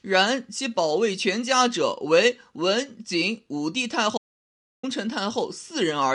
然其保卫全家者，为文景武帝太后臣太后四人而